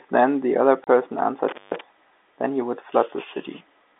then the other person answered "yes", then he would flood the city.